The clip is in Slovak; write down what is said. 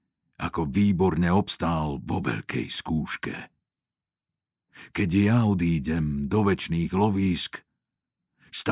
ako výborne obstál vo veľkej skúške. Keď ja odídem do väčšných lovísk,